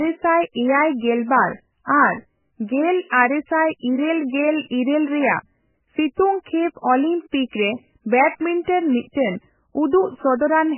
ᱟᱨᱮ ᱥᱟᱭ ᱮᱭᱟᱭ ᱜᱮᱞᱵᱟᱨ ᱟᱨ ᱜᱮᱞ ᱟᱨᱮ ᱥᱟᱭ ᱤᱨᱟᱹᱞ ᱜᱮᱞ ᱤᱨᱟ, ᱞ ᱨᱮᱭᱟᱜ ᱥᱤᱛᱩᱝᱠᱷᱮᱯ ᱚᱞᱤᱢᱯᱤᱠ ᱨᱮ ᱵᱮᱰᱢᱤᱱᱴᱚᱱ ᱢᱤᱫᱴᱟᱝ ᱩᱫᱩᱜ ᱥᱚᱫᱚᱨᱟᱱ